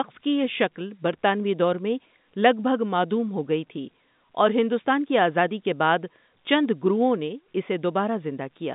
رقص کی یہ شکل برطانوی دور میں لگ بھگ معدوم ہو گئی تھی، اور ہندوستان کی آزادی کے بعد چند گروؤں نے اسے دوبارہ زندہ کیا۔